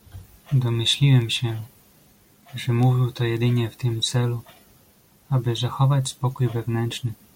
"Domyśliłem się, że mówił to jedynie w tym celu, aby zachować spokój wewnętrzny."